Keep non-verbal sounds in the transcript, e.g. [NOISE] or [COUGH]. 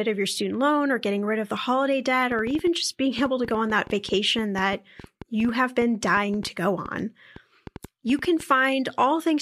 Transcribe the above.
bit of your student loan or getting rid of the holiday debt or even just being [LAUGHS] able to go on that vacation that you have been dying to go on. You can find all things